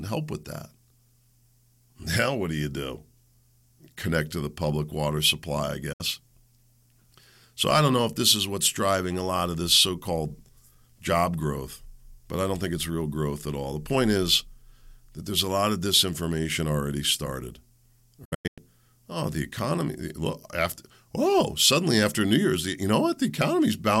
and help with that. Now what do you do? Connect to the public water supply, I guess. So I don't know if this is what's driving a lot of this so-called job growth, but I don't think it's real growth at all. The point is that there's a lot of disinformation already started, right? Oh, the economy. Look, after oh, suddenly after New Year's, you know what? The economy's